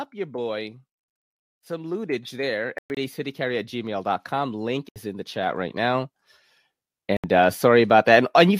your boy some lootage there, everydaycitycarry at gmail.com. Link is in the chat right now. And uh, sorry about that. And, and if